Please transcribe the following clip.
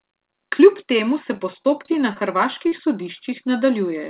Kljub temu se postopki na hrvaških sodiščih nadaljujejo.